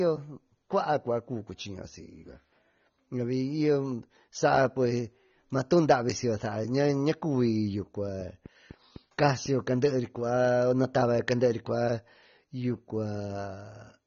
yo cua cuchiño y yo saa cue maatuu davisaaa ñaa cubi casiyo candery cuba natabayo y